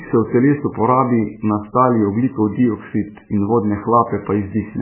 se v telesu porabi, nastali ogljikov dioksid in vodne hlape pa izdihnemo.